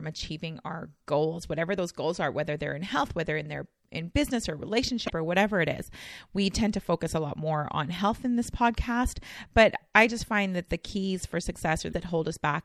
achieving our goals, whatever those goals are, whether they're in health, whether in their in business or relationship or whatever it is. We tend to focus a lot more on health in this podcast, but I just find that the keys for success or that hold us back